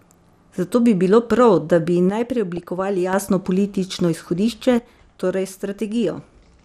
Zato bi bilo prav, da bi najprej oblikovali jasno politično izhodišče, torej strategijo.